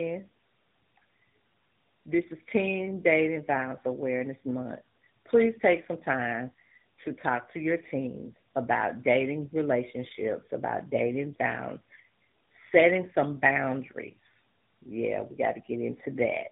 in. This is Teen Dating Violence Awareness Month. Please take some time to talk to your teens about dating relationships, about dating violence, setting some boundaries. Yeah, we got to get into that.